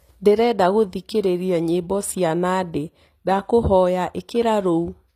ndĩrenda gũthĩkĩrĩrĩa nyĩmbo cĩa nandy ndakũhoyaĩkĩra ruũ